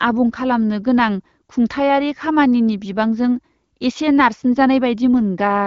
आबुं खालामनो गोनां खुंथायारि खामानिनि बिबांजों एसे नारसिनजानाय बायदि मोनगासिनो।